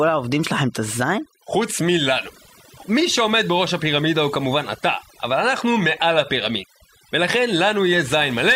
העובדים שלכם את הזין? חוץ מלנו. מי שעומד בראש הפירמידה הוא כמובן אתה, אבל אנחנו מעל הפירמידה. ולכן לנו יהיה זין מלא,